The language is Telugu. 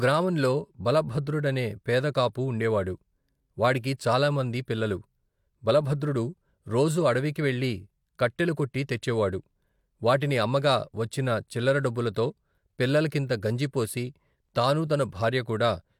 గ్రామంలో భలభద్రుడనే పేదకాపు ఉండేవాడు. వాడికి చాలామంది పిల్లలు. భలభద్రుడు రోజూ అడివికి వెళ్ళి కట్టేలు కొట్టి తెచ్చేవాడు. వాటిని అమ్మగా వచ్చిన చిల్లర డబ్బులతో పిల్లల కింత గంజి పోసి తానూ తన భార్య కూడా